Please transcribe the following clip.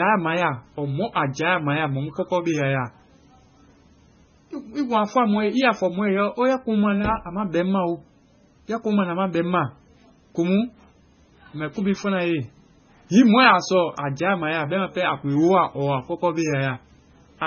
ma i ya, ɔɔ mɔ a jaayaa ma i ya, mɔmu kɔɔkɔɔ beya i ya. I kuŋ a fɔa mɔɛ ye, i ya fɔ mɔɛ ye, i yɔ, o, ya komu ma nda, a ma bɛŋ ŋ ma o. Ya komu ma nda, a ma bɛŋ ŋ ma. Komu mɛ ko bi fɔna i ye. Hiŋi mɔɛ a sɔ a jaayaa ma i ya, bɛma pɛ a kuŋ i wooa ɔɔ a kɔɔkɔɔ beya i ya. A